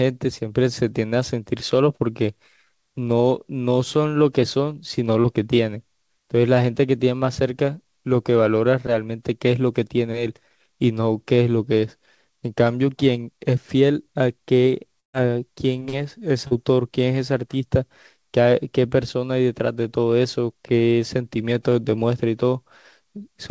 gente, siempre se tienden a sentir solos porque no, no son lo que son, sino lo que tienen. Entonces la gente que tiene más cerca lo que valora es realmente qué es lo que tiene él y no qué es lo que es. En cambio, quien es fiel a qué, a quién es ese autor, quién es ese artista, qué, qué persona hay detrás de todo eso, qué sentimientos demuestra y todo, son